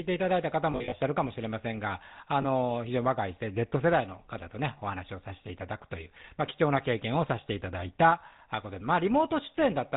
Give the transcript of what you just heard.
いていただいた方もいらっしゃるかもしれませんがあの非常に若い Z 世代の方とねお話をさせていただくという、まあ、貴重な経験をさせていただいたことでまあリモート出演だった